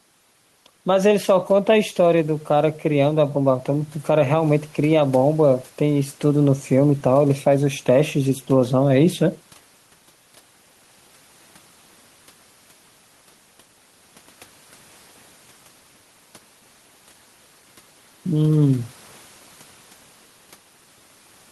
Mas ele só conta a história do cara criando a bomba atômica. O cara realmente cria a bomba, tem isso tudo no filme e tal. Ele faz os testes de explosão, é isso, né? Hum,